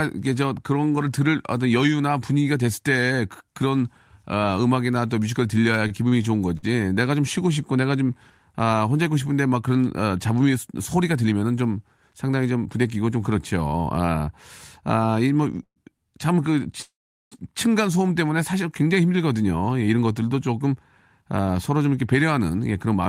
이게 저 그런 거를 들을 어떤 여유나 분위기가 됐을 때 그, 런 아, 음악이나 또 뮤지컬 들려야 기분이 좋은 거지. 내가 좀 쉬고 싶고 내가 좀 아, 혼자 있고 싶은데 막 그런 아, 잡음이 소리가 들리면은 좀 상당히 좀 부대끼고 좀 그렇죠. 아, 아, 이 뭐 참 그 층간 소음 때문에 사실 굉장히 힘들거든요. 예, 이런 것들도 조금 아, 서로 좀 이렇게 배려하는 예, 그런 마음이